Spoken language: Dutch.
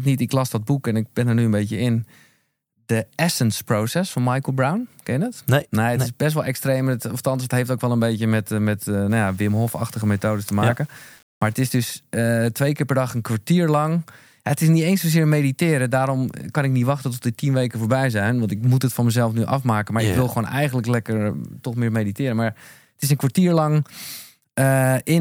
niet. Ik las dat boek en ik ben er nu een beetje in. De Essence Process van Michael Brown. Ken je het? Nee. Nee, het is best wel extreem. Het, of althans, het heeft ook wel een beetje met, eh, met nou ja, Wim Hof-achtige methodes te maken. Maar het is dus twee keer per dag een kwartier lang het is niet eens zozeer mediteren. Daarom kan ik niet wachten tot de tien weken voorbij zijn. Want ik moet het van mezelf nu afmaken. Maar yeah. ik wil gewoon eigenlijk lekker eh, toch meer mediteren. Maar het is een kwartier lang eh, in-